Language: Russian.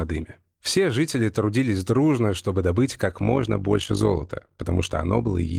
молодыми. Все жители трудились дружно, чтобы добыть как можно больше золота, потому что оно было единственным